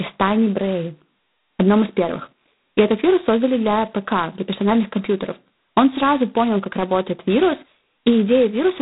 Пакистане Брейн, одном из первых. И этот вирус создали для ПК, для персональных компьютеров. Он сразу понял, как работает вирус, и идея вируса